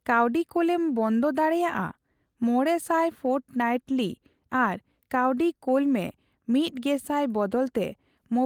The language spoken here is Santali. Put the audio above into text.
ᱠᱟᱹᱣᱰᱤ ᱠᱳᱞᱮᱢ ᱵᱚᱱᱫᱚ ᱫᱟᱲᱮᱭᱟᱜᱼᱟ ᱢᱚᱬᱮ ᱥᱟᱭ ᱯᱷᱳᱨᱴᱱᱟᱭᱤᱴᱞᱤ ᱟᱨ ᱠᱟᱣᱰᱤ ᱠᱩᱞ ᱢᱮ ᱢᱤᱫ ᱜᱮᱥᱟᱭ ᱵᱚᱫᱚᱞ ᱛᱮ